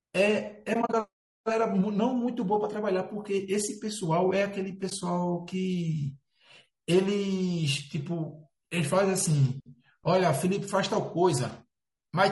É, é uma galera mu- não muito boa para trabalhar, porque esse pessoal é aquele pessoal que eles, tipo, eles fazem assim, olha, Felipe faz tal coisa, mas,